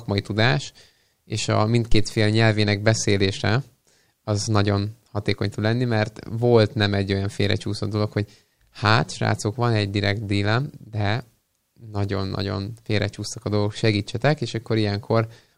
szakmai tudás, és a mindkét fél nyelvének beszélése az nagyon hatékony tud lenni, mert volt nem egy olyan félrecsúszó dolog, hogy hát, srácok, van egy direkt dílem, de nagyon-nagyon félrecsúsztak a dolgok, segítsetek, és akkor ilyenkor